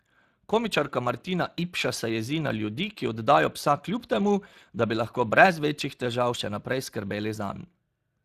Komičarka Martina Ipša se jezi na ljudi, ki oddajo psa kljub temu, da bi lahko brez večjih težav še naprej skrbeli zanj.